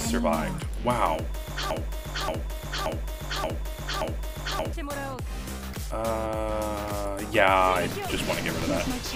survived. Wow. Uh, yeah, I just want to get rid of that.